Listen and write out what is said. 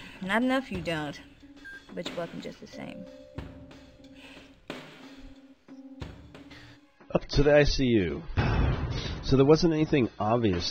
Not enough you don't. But you're welcome just the same. Up to the ICU. So there wasn't anything obvious